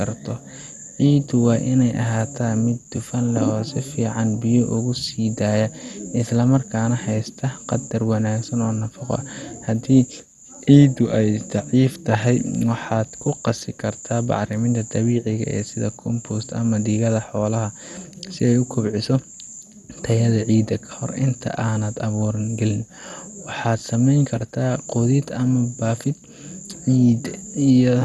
karto. Ciiddu waa inay ahaataa mid dufan leh oo si fiican biyo ugu sii daaya, isla markaana haysata qaddar wanaagsan oo nafaqo ah. Haddii ciiddaadu ay daciif tahay, waxaad ku qasi kartaa bacriminta dabiiciga ah sida compost ama digada xoolaha si ay u kobciso tayada ciidda. Ka hor inta aanad abuurka gelin, waxaad sameyn kartaa qodid ama baafid ciidda si ay